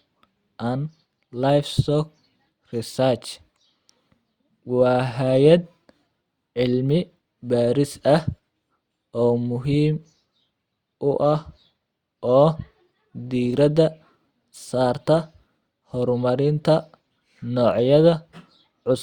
and livestock research waa hayad cilmi baris ah oo muhiim u ah oo diraada sarta hormarinta nocyaada